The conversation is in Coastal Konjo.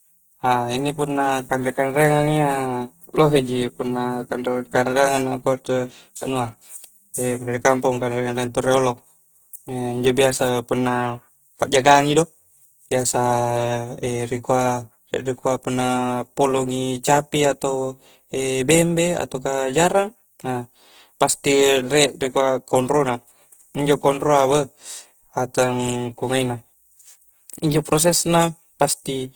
A' injo' punna kanre-kanreanga' iya lohe' ji punna kanre-kanreanga pocu' nganua' kamponga' kah nu ri'olo e' injo' biasa punna pa'jagangi do, biasa e' re'kua', re' rikua' punna polongi' capi' ya atau e'bembe' ataukah jarang, nah pasti re' dikua' konro' na injo' konro'a uh, macang ku' hei' na, injo' prosesna pasti